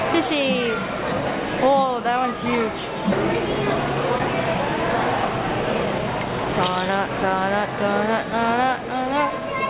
fishies. Oh, that one's huge.